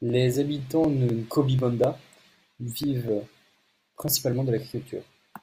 Les habitants de Nkolbibanda vivent principalement de l'agriculture.